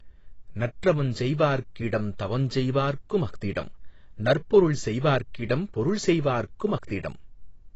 நற்றவஞ்செய் வார்க்கிடந் தவஞ்செய்வார்க் குமஃதிடம் நற்பொருள் செய்வார்க்கிடம் பொருள்செய்வார்க் குமஃதிடம்